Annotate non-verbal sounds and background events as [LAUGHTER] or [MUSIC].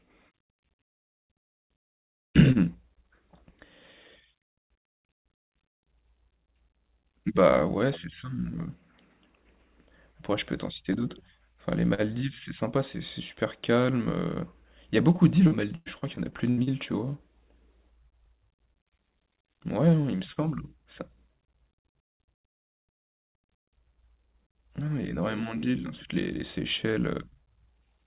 [CLEARS THROAT] Bah, ouais, c'est ça, mmh, Ouais, je peux t'en citer d'autres. Enfin, les Maldives, c'est sympa, c'est c'est super calme. euh. Il y a beaucoup d'îles aux Maldives, je crois qu'il y en a plus de mille tu vois. Ouais, non, il me semble. Ça... Non, non, il y a énormément d'îles. Ensuite, les, les Seychelles. euh,